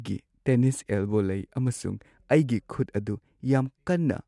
ꯑꯩꯒꯤ tennis elbow ꯂꯩ ꯑꯃꯁꯨꯡ ꯑꯩꯒꯤ ꯈꯨꯠ ꯑꯗꯨ ꯌꯥꯝ ꯀꯟꯅ